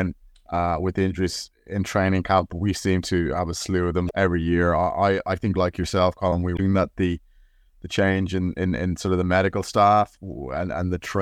uh, with injuries in training camp. We seem to have a slew of them every year. I, I think like yourself, Colum, we hoping that the the change in, in, in sort of the medical staff and, and the